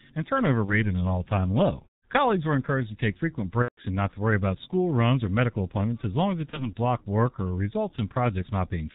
and turnover rate at an all time low. Colleagues were encouraged to take frequent breaks and not to worry about school runs or medical appointments as long as it doesn't block work or results in projects not being